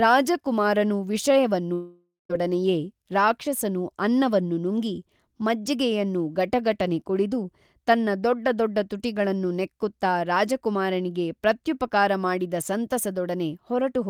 ರಾಜಕುಮಾರನು ವಿಷಯವನ್ನು ಹೇಳಿದೊಡನೆಯೇ ರಾಕ್ಷಸನು ಅನ್ನವನ್ನು ನುಂಗಿ ಮಜ್ಜಿಗೆಯನ್ನು ಗಟಗಟನೆ ಕುಡಿದು ತನ್ನ ದೊಡ್ಡ ದೊಡ್ಡ ತುಟಿಗಳನ್ನು ನೆಕ್ಕುತ್ತಾ ರಾಜಕುಮಾರನಿಗೆ ಪ್ರತ್ಯುಪಕಾರ ಮಾಡಿದ ಸಂತಸದೊಡನೆ ಹೊರಟುಹೋದನು